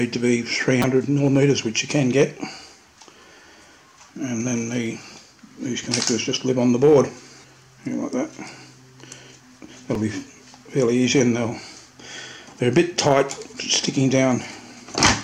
to be 300 millimeters, which you can get. And then the, these connectors just live on the board, like that. That'll be fairly easy, and they'll they're a bit tight, sticking down